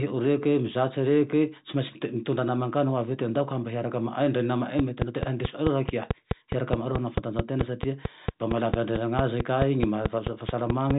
reke, mizatsy reke, tsy maintsy mitondra namany ka naho avy eo, andao koahy mba hiarake amay ndre namae mety hanao hoy tia indesonareo raho kiahy hiaraky amy areo hanao fanatanjahatena satria mba mahalava andro iainana aze kay ny maha soa fahasalamane